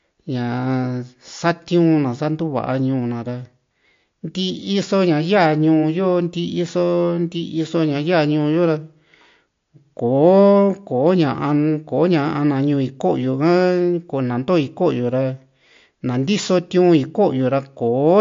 ñaa satiuna sa ntu va´a ñuu na ra ntiiso ña yaa ñuu yo ntiiso ntiiso ña ya ñuu yo´ra kò´o kò´o ña kò´o ña na ñuu iko´yo ha nantoo iko´yo ra na ntiso tiu´niko´yo ra kò´o